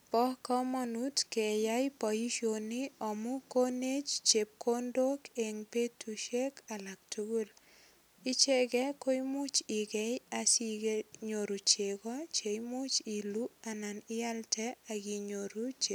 Bo kamanut keyai boisioni amu konech chepkondok en betusiek alak tugul. Icheget ko imuch igei asinyoru chego che imuch iluu anan ialde ak inyoru